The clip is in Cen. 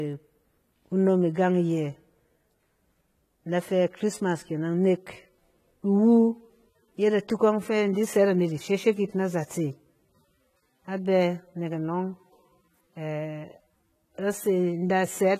e-kunom igang iyɛ, in da fɛ a christmas kenan, nek iwu yet atuk ↄng fi in di sɛt anet isheshek yit a zatse abɛ nek anↄng e-ase-inda sɛt